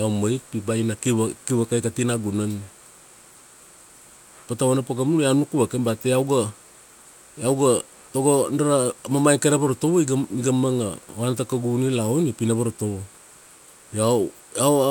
iau mait pi ba ina ki vakai ati nagunan. Pata vana paka bung iau nuk vake ba pi iau ga, iau ga tago na ra mamainga kai ra vartovo iga, iga manga an ta kaugu nilaun upi na vartovo. Iau iau a